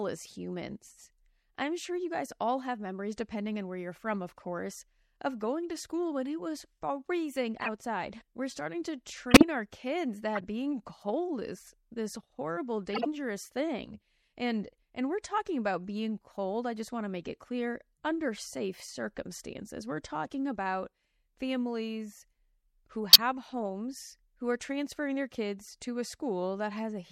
as humans. I'm sure you guys all have memories, depending on where you're from, of course, of going to school when it was freezing outside. We're starting to train our kids that being cold is this horrible, dangerous thing. And and we're talking about being cold, I just want to make it clear, under safe circumstances. We're talking about families who have homes who are transferring their kids to a school that has a